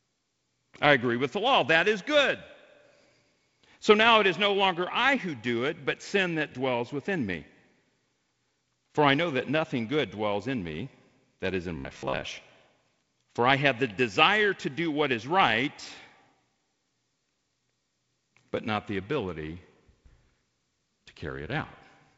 I agree with the law. That is good. So now it is no longer I who do it, but sin that dwells within me. For I know that nothing good dwells in me, that is, in my flesh. For I have the desire to do what is right but not the ability to carry it out.